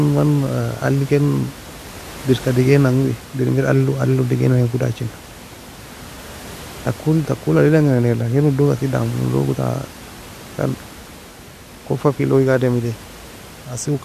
man alie ken dirka degae nan goi dir engir alie alie log degainan weko dachina tako le ayein nail لكن uoe doge assi damo uoe doge oue ta koffafi oyie la adem edaie assi okir